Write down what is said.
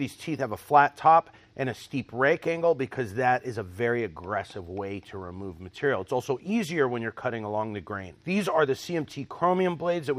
these teeth have a flat top and a steep rake angle because that is a very aggressive way to remove material. It's also easier when you're cutting along the grain. These are the CMT chromium blades that we